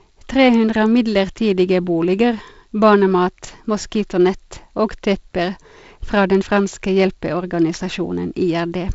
300 midlertidige boliger , barnemat , moskitonett og tepper fra den franske hjelpeorganisasjonen IRD.